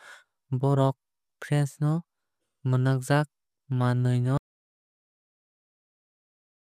borok french no mwnakjag mamnwui no